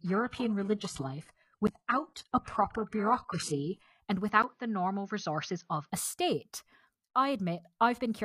European religious life without a proper bureaucracy and without the normal resources of a state? I admit I've been